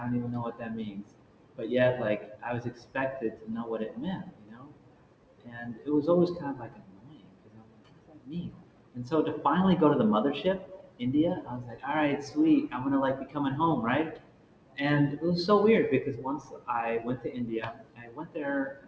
don't even know what that means. But yet, like I was expected to know what it meant, you know. And it was always kind of like annoying because I'm like, what does that mean? And so to finally go to the mothership, India, I was like, all right, sweet, I'm gonna like be coming home, right? And it was so weird because once I went to India, I went there, I think in